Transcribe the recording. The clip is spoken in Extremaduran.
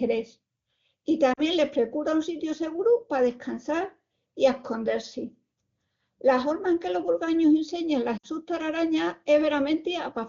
ligerés, i tamién les precura un sitiu seguru pa descansal i ascondel-si. La horma enque los burgañus inseñan las sus tararañas es veramenti